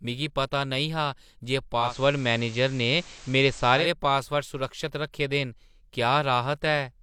मिगी पता नेईं हा जे पासवर्ड मैनेजर ने मेरे सारे पासवर्ड सुरक्षत रक्खे दे न। क्या राहत ऐ!